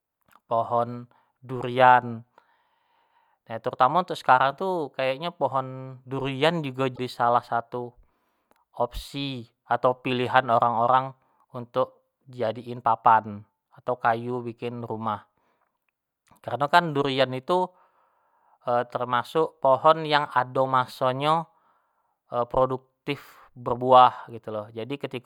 pohon durian, terutamo untuk sekarang tu pohon durian jugo jadi salah satu opsi atau pilihan orang-orang untuk di jadiin papan, atau kayu bikin rumah, kareno kan durian itu termasuk pohon yang ado maso nyo produktif berbuah gitu lo, jadi ketiko